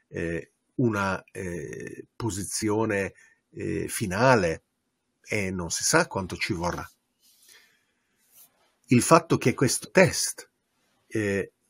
eh, una eh, posizione eh, finale e non si sa quanto ci vorrà. Il fatto che questo test eh,